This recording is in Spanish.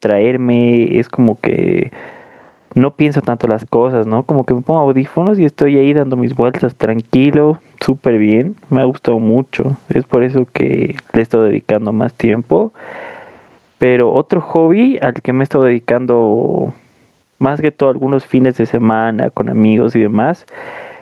distraerme, es como que no pienso tanto las cosas, ¿no? Como que me pongo audífonos y estoy ahí dando mis vueltas tranquilo, súper bien, me ha gustado mucho, es por eso que le estoy dedicando más tiempo. Pero otro hobby al que me he estado dedicando más que todo algunos fines de semana con amigos y demás